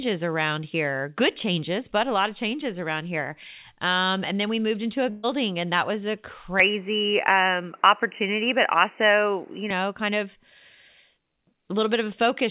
around here good changes but a lot of changes around here um, and then we moved into a building and that was a crazy um, opportunity but also you know kind of a little bit of a focus